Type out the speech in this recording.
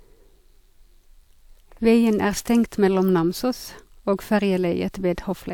- Veien er stengt mellom Namsos og ferjeleiet ved Hofles.